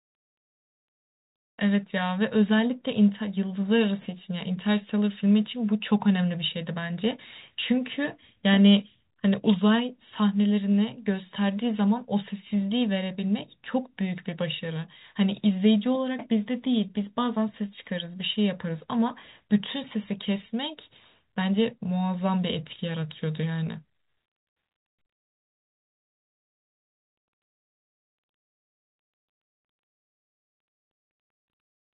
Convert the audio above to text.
Evet ya ve özellikle inter, yıldızlar arası için ya Interstellar filmi için bu çok önemli bir şeydi bence. Çünkü yani hani uzay sahnelerini gösterdiği zaman o sessizliği verebilmek çok büyük bir başarı. Hani izleyici olarak bizde değil biz bazen ses çıkarırız bir şey yaparız ama bütün sesi kesmek bence muazzam bir etki yaratıyordu yani.